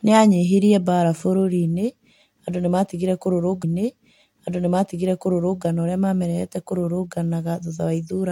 Nĩyanyihirie mbara bũrũri-inĩ andũ nĩmatigire kũrũrũngana ũrĩa mamenyerete kũrũrũngana thutha wa ithurano,